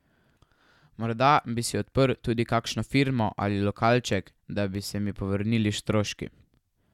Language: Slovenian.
Morda bi si odprl tudi kakšno firmo ali lokalček, da bi se mi povrnili stroški.